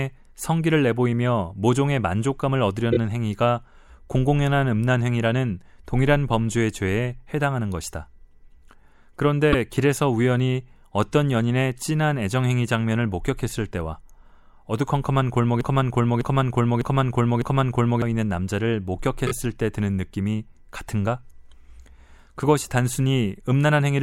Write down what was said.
성기를 내보이며 모종의 만족감을 얻으려는 행위가 공공연한 음란 행위라는 동일한 범죄의 죄에 해당하는 것이다. 그런데 길에서 우연히 어떤 연인의 진한 애정행위 장면을 목격했을 때와 어두컴컴한 골목에서 서 있는 남자를 목격했을 때 드는 느낌이 같은가? 그것이 단순히 음란한 행위를